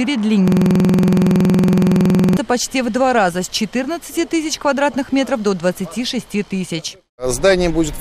длиннее почти в два раза – с 14 тысяч квадратных метров до 26 тысяч. Здание будет